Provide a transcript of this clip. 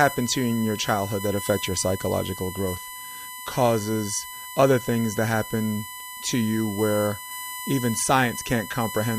happen to you in your childhood that affect your psychological growth causes other things to happen to you where even science can't comprehend